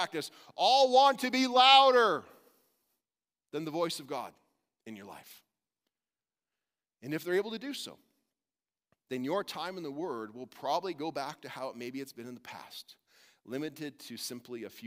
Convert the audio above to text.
us, all want to be louder than the voice of God in your life. And if they're able to do so, then your time in the Word will probably go back to how it maybe it's been in the past, limited to simply a few